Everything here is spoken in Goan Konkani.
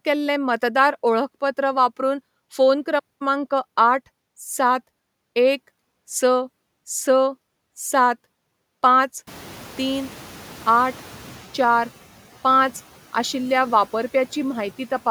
केल्लें मतदार ओळखपत्र वापरून फोन क्रमांक आठ, सात, एक, स, स, सात, पांच, तीन, आठ, चार, पांच आशिल्ल्या वापरप्याची म्हायती तपास.